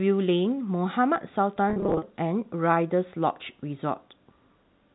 Lane Mohamed Sultan Road and Rider's Lodge Resort